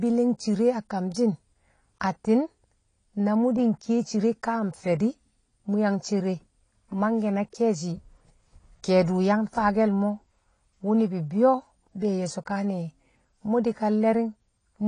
bi̱li̱ng cire a kamshi̱m atti̱n na mṵ di̱ nkiye cire ka a nfe̱ di̱, mu yang cere mangke̱ na ke̱e̱shi̱ ke̱e̱dṵ yang faake̱l mo̱ wṵ ni̱bi̱ bi̱yo̱ be̱ ye̱ so̱ kaane mṵ di̱kan leri̱ng, mṵ